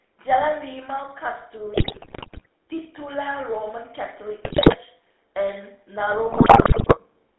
Jalan Limau Kasturi Titular Roman Catholic Church and Narooma Road